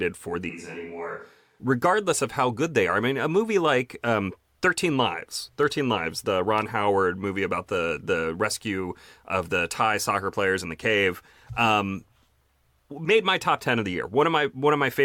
for these anymore, regardless of how good they are. I mean, a movie like um, 13 Lives. 13 Lives, the Ron Howard movie about the, the rescue of the Thai soccer players in the cave. Um, made my top 10 of the year. One of my one of my favorite